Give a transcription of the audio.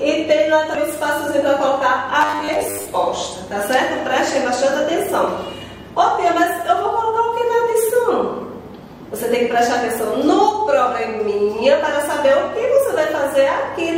e tem lá também um espaçozinho para colocar a resposta, tá certo? Prestem bastante atenção. Ô tia, mas eu vou colocar o que na adição? Você tem que prestar atenção no probleminha para saber o que você vai fazer aqui